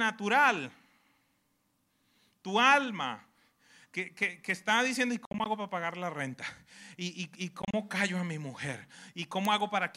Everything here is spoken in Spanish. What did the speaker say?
natural, tu alma, que, que, estaba diciendo, ¿y cómo hago para pagar la renta? ¿Y, cómo callo a mi mujer? ¿Y cómo hago para que